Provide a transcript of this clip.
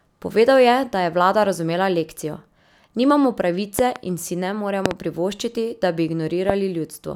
Povedal je, da je vlada razumela lekcijo: "Nimamo pravice in si ne moremo privoščiti, da bi ignorirali ljudstvo.